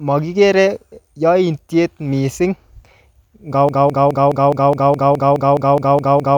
mokigere yoityet mising